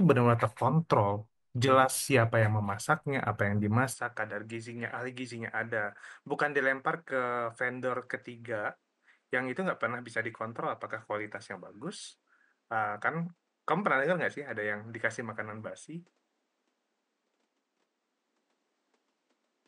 benar-benar terkontrol. Jelas siapa yang memasaknya, apa yang dimasak, kadar gizinya, ahli gizinya ada. Bukan dilempar ke vendor ketiga yang itu nggak pernah bisa dikontrol apakah kualitasnya bagus. Ah, kan kamu pernah dengar nggak sih ada yang dikasih makanan basi?